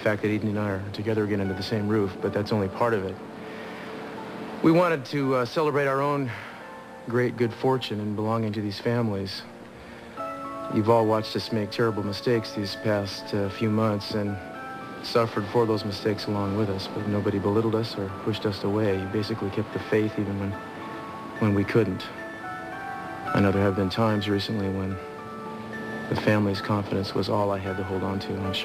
fact that Eden and I are together again under the same roof, but that's only part of it. We wanted to uh, celebrate our own great good fortune in belonging to these families. You've all watched us make terrible mistakes these past uh, few months and suffered for those mistakes along with us, but nobody belittled us or pushed us away. You basically kept the faith even when, when we couldn't. I know there have been times recently when the family's confidence was all I had to hold on to, and I'm sure